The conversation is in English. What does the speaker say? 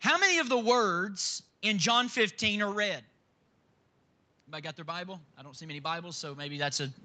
how many of the words in John 15 are red? Anybody got their Bible? I don't see many Bibles, so maybe that's a